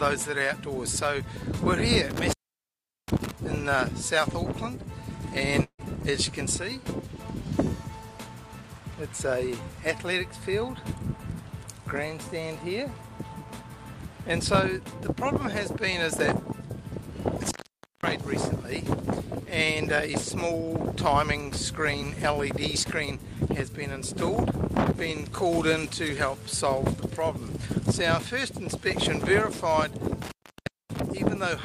those that are outdoors. So we're here in uh, South Auckland and as you can see it's a athletics field, grandstand here and so the problem has been is that recently and a uh, small timing screen LED screen has been installed been called in to help solve the problem so our first inspection verified even though